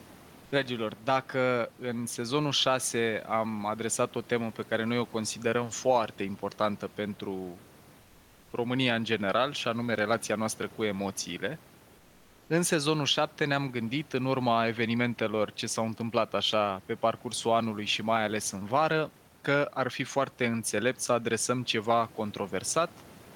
Dragilor, dacă în sezonul 6 am adresat o temă pe care noi o considerăm foarte importantă pentru România în general, și anume relația noastră cu emoțiile, în sezonul 7 ne-am gândit, în urma evenimentelor ce s-au întâmplat așa pe parcursul anului și mai ales în vară, că ar fi foarte înțelept să adresăm ceva controversat,